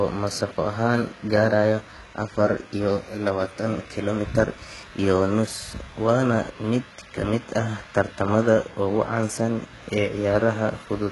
nasab ahan garayo afar iyo lawatan kilometre wana miid kamiid ah tartanka fuduud ee ciyaraha